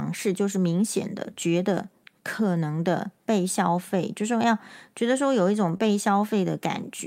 室就是明显的觉得。可能的被消费，就是要觉得说有一种被消费的感